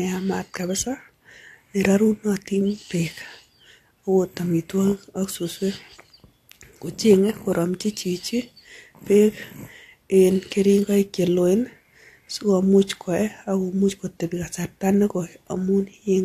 nemamii peeek AK susweek koyacheii kocheng chichiii olemiii peeeek sikokachii